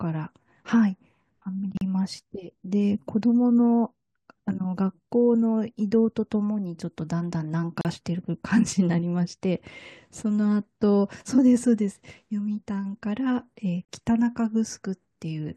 から、はい、ありまして、で、子供の、あの、学校の移動とともに、ちょっとだんだん南下してる感じになりまして、その後、そうです、そうです。読谷から、えー北中城っていう、ち